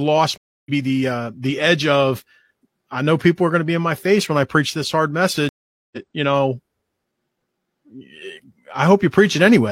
lost maybe the, uh, the edge of, I know people are going to be in my face when I preach this hard message, you know, I hope you preach it anyway,